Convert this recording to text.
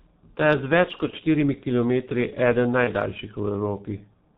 Ta je z več kot štirimi kilometri eden najdaljših v Evropi.